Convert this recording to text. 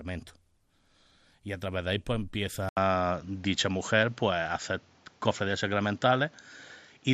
sacramento. Y a través de ahí pues empieza dicha mujer pues a hacer cofres sacramentales y